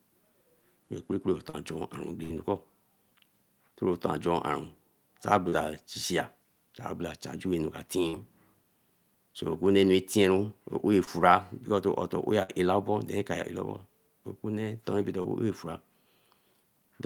joan aru banukor toro ton ajor aru sabora chi chia e ka tinru fura akar alabo, ra fura